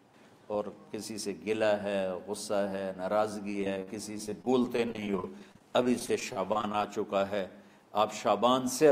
और किसी से गिला है गुस्सा है नाराज़गी है किसी से बोलते नहीं हो अभी से शाबान आ चुका है आप शाबान से